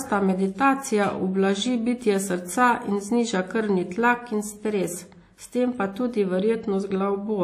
meditacija ublaži bitje srca in zniža krvni tlak in stres, s tem pa tudi verjetnost glavobola.